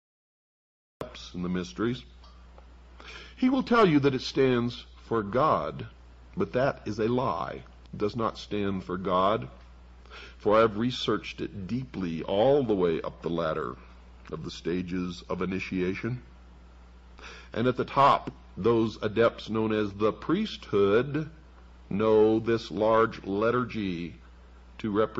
adepts in the mysteries, he will tell you that it stands for God, but that is a lie. It does not stand for God, for I have researched it deeply all the way up the ladder of the stages of initiation. And at the top, those adepts known as the priesthood know this large letter G to